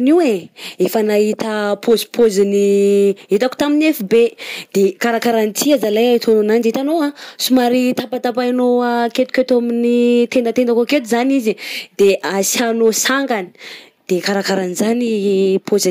io e, efa naita pôzipôziny hitako tamin'ny FB, de karakaran'ity zalahy atao agnanjy, hitanao a, somary tapatapahanao aketoketo amin'ny tendatendako aketo zany izy e de asiànao sangany, de karakarahan'izany ny pôziny